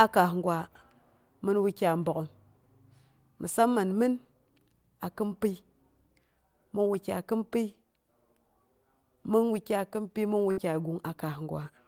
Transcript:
kaas gwa, mɨn wukyai bagghom, musamman mɨn a akhin-pyi, mɨn wukyai khin-pyi mɨn wukyai gung a kaasgwa,